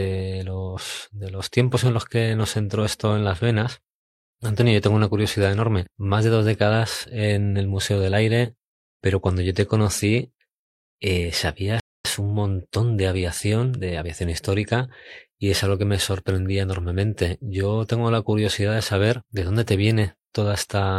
de los, de los tiempos en los que nos entró esto en las venas, Antonio, yo tengo una curiosidad enorme. Más de dos décadas en el Museo del Aire, pero cuando yo te conocí, eh, sabías un montón de aviación, de aviación histórica, y es algo que me sorprendía enormemente. Yo tengo la curiosidad de saber de dónde te viene toda esta,